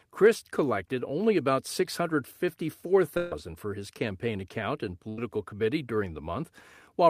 Crist collected only about 654,000 for his campaign account and political committee during the month, while